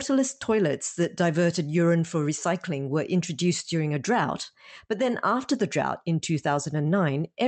waterless toilets that diverted urine for recycling were introduced during a drought. But then after the drought in 2009,